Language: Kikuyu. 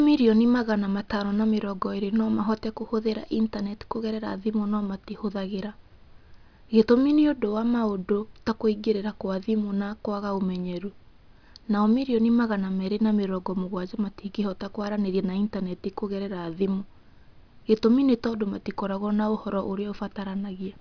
mirioni magana matano na mĩrongo ĩĩrĩ no mahote kũhũthĩra intaneti kũgerera thimũ no matihũthagĩra. Gĩtũmi nĩ ũndũ wa maũndũ ta kũingĩrĩra kwa thimũ na kwaga ũmenyeru. Nao mirioni magana meerĩ na mĩrongo mũgwanja matingĩhota kwaranĩria na intaneti kũgerera thimũ. Gĩtũmi nĩ tondũ matikoragwo na ũhoro ũrĩa ũbataranagia.